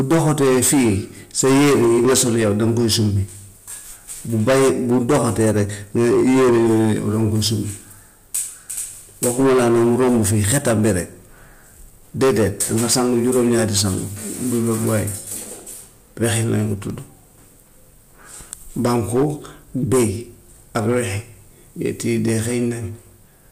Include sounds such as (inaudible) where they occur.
doxotee fii sa yére yi nga sol yow danga koy summi (noise) bu bàyyee bu doxotee rek yére yooyu waroon nga ko summi (noise) waxumalaa nag mu romb fii xetam bi rek déedéet (noise) danga sangu juróom-ñaari sangu (noise) du du doy (noise) wexeñ la mu tudd. Bànqo, bëy ak wexe ñett yii de xeeñ nañ,